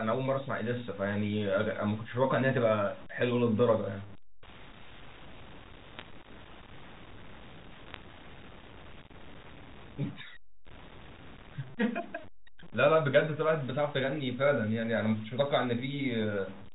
انا اول مره اسمع اليسا فيعني أغ- انا ما كنتش متوقع انها تبقى حلوه للدرجه يعني لا لا بجد طلعت بتعرف تغني فعلا يعني انا ما كنتش متوقع ان في آه،